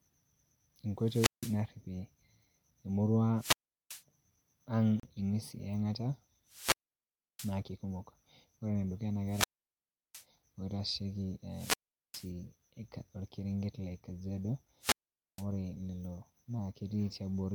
enkoitoi narripie emurua ang' ing'uesin eang'ata kekumok. Ore enedukuya, na oitasheki lokerenket le kajiado ore lelo na ketii tiabori